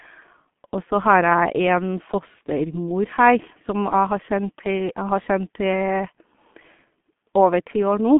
Og så har jeg en fostermor her, som jeg har kjent i jeg har kjent i over ti år nå.